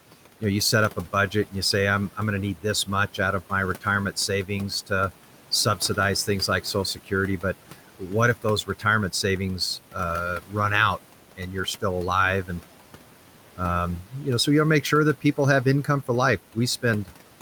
You know, you set up a budget and you say, I'm, I'm going to need this much out of my retirement savings to subsidize things like Social Security. But what if those retirement savings uh, run out and you're still alive? And, um, you know, so you want to make sure that people have income for life. We spend